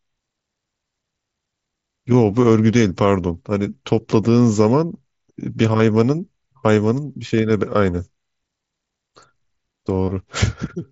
Yo bu örgü değil pardon. Hani topladığın zaman e, bir hayvanın hayvanın bir şeyine be- aynı. Doğru.